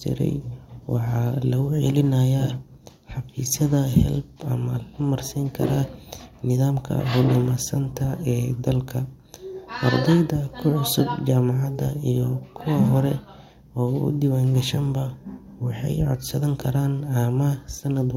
waxaa lagu celinayaa xafiisyada HELB ama lala marsiin karaa nidaamka Huduma Centre ee dalka. Ardayda ku cusub jaamacadda iyo kuwa hore u diiwaangashanba waxay codsan karaan amaah sanad